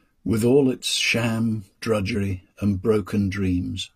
With all its sham, drudgery and broken dreams